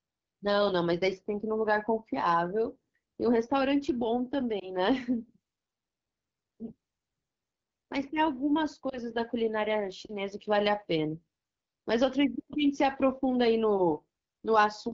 Não, não, mas daí você tem que ir num lugar confiável e um restaurante bom também, né? Mas tem algumas coisas da culinária chinesa que vale a pena. Mas outro dia a gente se aprofunda aí no, no assunto